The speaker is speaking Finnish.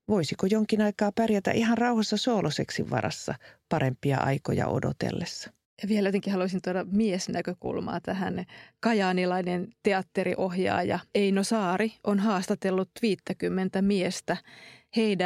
Voisiko jonkin aikaa pärjätä ihan rauhassa sooloseksin varassa parempia aikoja odotellessa? Ja vielä jotenkin haluaisin tuoda miesnäkökulmaa tähän. Kajaanilainen teatteriohjaaja Eino Saari on haastatellut 50 miestä heidän